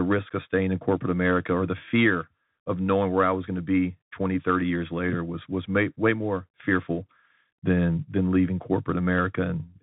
risk of staying in corporate America or the fear of knowing where I was going to be 20, 30 years later was, was may, way more fearful than, than leaving corporate America. And,